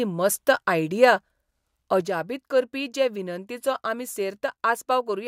मस्त आयडिया , अजापीत करपी जे विनंतीचो आमी सेर्त आस्पाव करूया.